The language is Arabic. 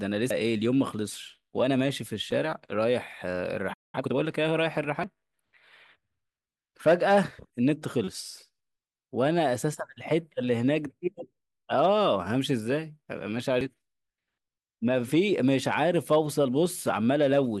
ده انا لسه ايه اليوم ما خلصش وانا ماشي في الشارع رايح آه، الرحاب كنت بقول لك ايه رايح الرحاب فجأة النت خلص وانا اساسا الحتة اللي هناك دي اه همشي ازاي هبقى ماشي على اس ما في مش عارف اوصل بص عمال الوش